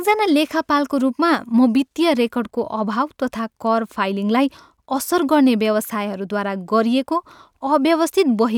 एकजना लेखापालको रूपमा, म वित्तीय रेकर्डको अभाव तथा कर फाइलिङलाई असर गर्ने व्यवसायहरूद्वारा गरिएको अव्यवस्थित